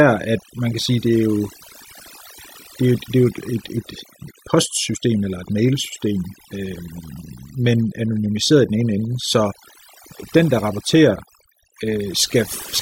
at man kan sige, det er jo det er jo, det er jo et, et, et postsystem eller et mailsystem, øh, men anonymiseret i den ene ende, så den, der rapporterer, øh, skal,